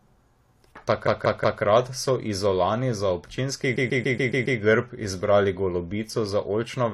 Takrat so Izolani za občinski grb izbrali golobico z oljčno